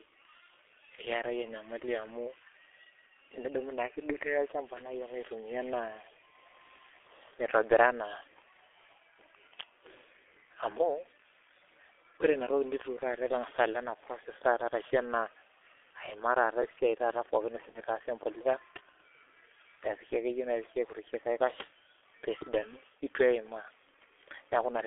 ainyalaki naa mitobiraa naa esiai tolchamba amu itu iimaa process taata naitaasi empuliya naidimayu nitaasi peyie esidanu itu eimaa amuu